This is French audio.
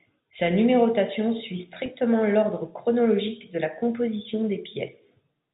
Sa numérotation suit strictement l'ordre chronologique de la composition des pièces.